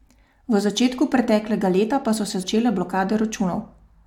V začetku preteklega leta pa so se začele blokade računov.